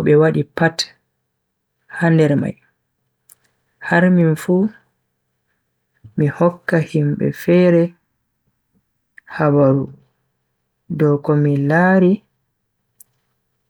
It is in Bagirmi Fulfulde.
b wadi pat ha nder mai har minfu mi hokka himbe fere habaru dow komi lari